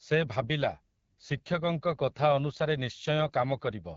ସେ ଭାବିଲା, ଶିକ୍ଷକଙ୍କ କଥା ଅନୁସାରେ ନିଶ୍ଚୟ କାମ କରିବ ।